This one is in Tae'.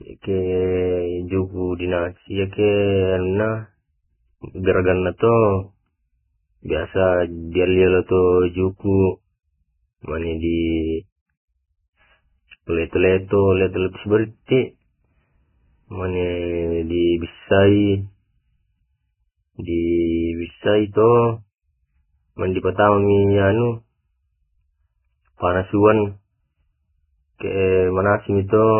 yake juku dinas yake anuna garagarana to, biasa dialliato juku mane di leto leto leto leto leto subariti mane di bissai, di bissai to, na dipatamani anu, panasuan ke manasu mi to